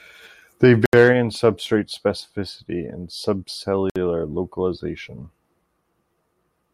They vary in substrate specificity and subcellular localization.